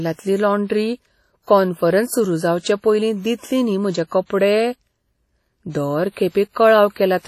हॉटेलांतली laundry conference सुरू जावचे पयलीं दितली न्ही म्हजे कपडे? दर खेपे कळाव केला